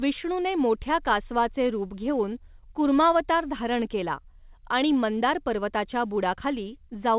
विष्णूने मोठ्या कासवाचे रूप घेऊन कूर्मावतार धारण केला आणि मंदार पर्वताच्या बुडाखाली जाऊन